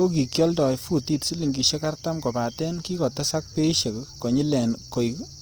kikioldo futit silingisiek artam, kobaten kikotesak beishek konyilen koik